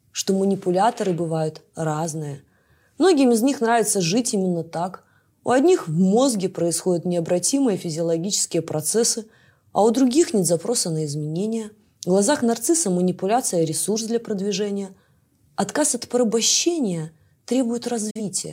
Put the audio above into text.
что манипуляторы бывают разные. Многим из них нравится жить именно так. У одних в мозге происходят необратимые физиологические процессы, а у других нет запроса на изменения. В глазах нарцисса манипуляция – ресурс для продвижения. Отказ от порабощения требует развития,